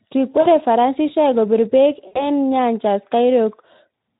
Kikweri farasishek kopir peek eng nyanjas Cairo koepan asista nekilale